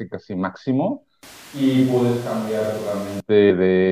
casi máximo, y puedes cambiar totalmente de